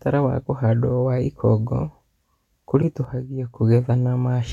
wa kũhandwo wa ikongo kũritohagia kũgetha na mashini